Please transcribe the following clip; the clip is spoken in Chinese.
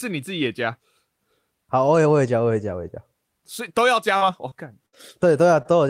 是你自己也加？好，我也我也加我也加我也加，是都要加吗？我干，对都要都要